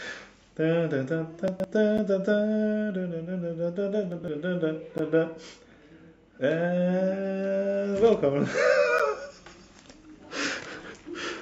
and welcome